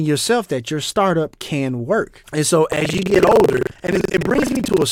yourself that your startup can work. And so, as you get older, and it brings me to a